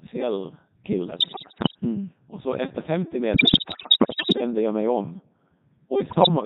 speciell kille det här. Mm. Och så efter 50 meter ungefär så vände jag mig om. Och i samma